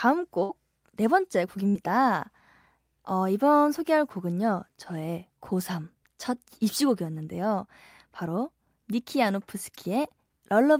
다음 곡, 네 번째 곡입니다. 어, 이번 소개할 곡은요, 저의 고3 첫 입시곡이었는데요. 바로 니키 아노프스키의 럴러바이